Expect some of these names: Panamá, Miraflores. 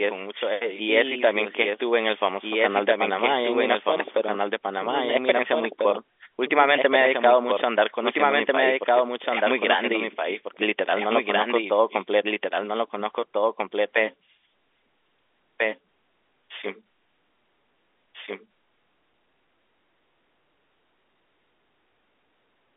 con muchos edificios y es y eso y también que estuve en el famoso canal de Panamá allá en Miraflores, pero una experiencia muy corta. Últimamente me he dedicado mucho a andar conociendo mi país porque es muy grande y, y literal no lo conozco todo completo. Pe- Sí,